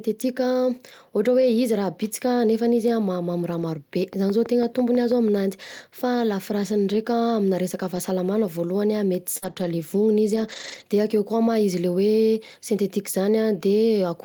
sentetika an, ohatra hoe izy raha bitika nefa izy mahamamy raha marobe, zany zao tegna tombony azo aminanjy, fa lafy rasiny ndreka aminà resaka fahasalamana: voalohany mety sarotra levognina izy an, de akeo koa ma izy le hoe sentetika zany de